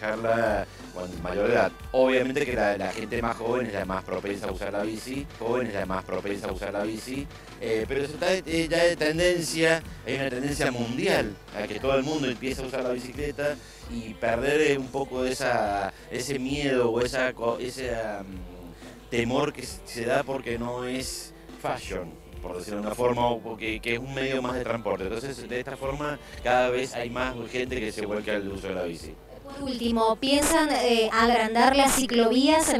manejarla cuando mayor edad. Obviamente que la, gente más joven es la más propensa a usar la bici, eh, pero se está eh, ya tendencia, hay una tendencia mundial a que todo el mundo empiece a usar la bicicleta y perder un poco esa, ese miedo o esa, ese mm, temor que se da porque no es fashion por decirlo de una forma, o que, es un medio más de transporte. Entonces, de esta forma, cada vez hay más gente que se vuelca al uso de la bici. Por último, ¿piensan eh, agrandar las ciclovías en